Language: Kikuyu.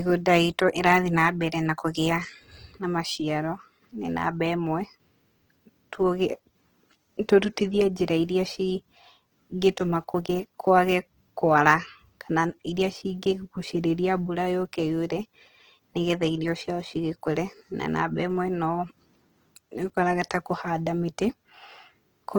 mĩgũnda itũ ĩrathiĩ nambere kũgĩa na maciaro, nĩ namba ĩmwe, tũrutithie njĩra iria cingĩtũma kũgĩe, kwage kwara, kana iria cingĩgucĩrĩria mbura yũke yure, nĩgetha irio ciao cigĩkũre, na namba ĩmwe no, nĩũkoraga ta kũhanda mĩtĩ,